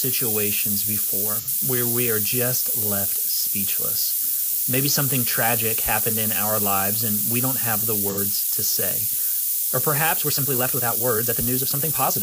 situations before where we are just left speechless. Maybe something tragic happened in our lives and we don't have the words to say. Or perhaps we're simply left without words at the news of something positive